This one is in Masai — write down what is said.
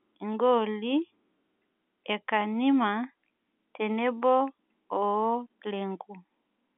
igooli e kanima tenebo oo Lenku